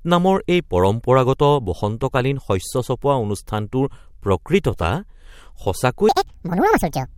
ভিয়েটনামৰ এই পৰম্পৰাগত বসন্তকালীন শস্য চপোৱা অনুষ্ঠানটোৰ প্ৰকৃততা সঁচাকৈ এক মনোৰম আশ্চৰ্য্য।